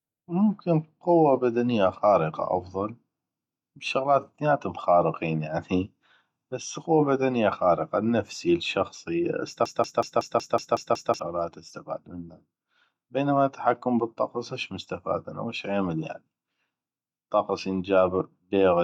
ممكن قوة بدنية خارقة افضل الشغلات اثنيناتم خارقين يعني بس قوة بدنية خارقة لنفسي لشخصي استخدمه بشغلات استفاد منه بينما التحكم بالطقس اش استفاد اش اعمل يعني الطقس أن جا بيغد